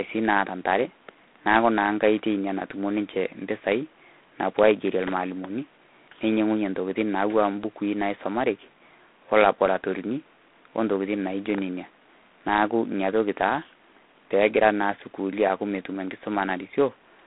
sii naata ntare naaku naa nghai oitei inia natumie ninshhe mpisai napuo aigerie lmaalimoni neinyengunyee ntokitin natuwaa mbukui naisomareki olabaratorinii o ntookitin naijo nenia naaku inia toki taa peegira naa sukuuli aaku metum enkisoma narisio